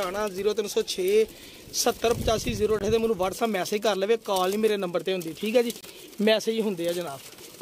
ਨਾ 0306 7085008 ਤੇ ਮੈਨੂੰ WhatsApp ਮੈਸੇਜ ਕਰ ਲਵੇ ਕਾਲ ਨਹੀਂ ਮੇਰੇ ਨੰਬਰ ਤੇ ਹੁੰਦੀ ਠੀਕ ਹੈ ਜੀ ਮੈਸੇਜ ਹੁੰਦੇ ਆ ਜਨਾਬ